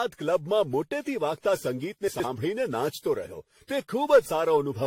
રાત ક્લબમાં મોટેથી વાગતા સંગીતને સાંભળીને નાચતો રહ્યો. તે ખૂબ જ સારો અનુભવ